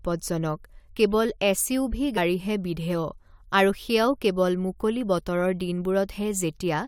বিপদজনক, কেৱল এচইউভি গাড়ীহে বিধেয়, আৰু সেয়াও কেৱল মুকলি বতৰৰ দিনবোৰতহে যেতিয়া